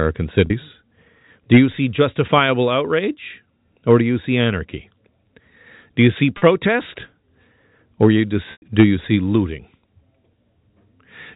American cities? Do you see justifiable outrage or do you see anarchy? Do you see protest or you do you see looting?